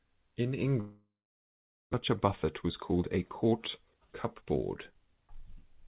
In England such a buffet was called a court cupboard.